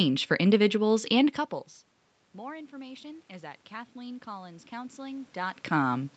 change for individuals and couples. More information is at KathleenCollinsCounseling.com.